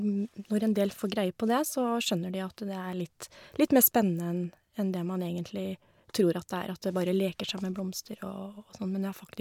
nårm Når en del får greie på det, så skjønner de at det er litt litt mer spennende enn enn det man egentlig tror at det er, at det bare leker seg med blomster og og sånn, men det er fak